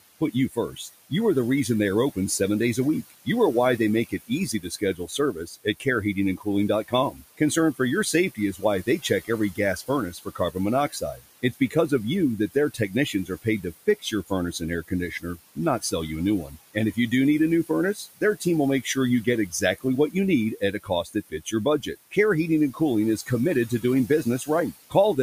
put you first. You are the reason they are open seven days a week. You are why they make it easy to schedule service at careheatingandcooling.com. Concern for your safety is why they check every gas furnace for carbon monoxide. It's because of you that their technicians are paid to fix your furnace and air conditioner, not sell you a new one. And if you do need a new furnace, their team will make sure you get exactly what you need at a cost that fits your budget. Care Heating and Cooling is committed to doing business right. Call